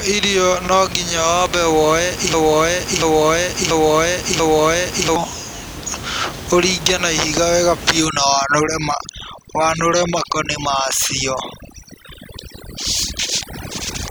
irio no nginya waambe woye ũringe na ihiga wega biũ na wanũre makoni macio.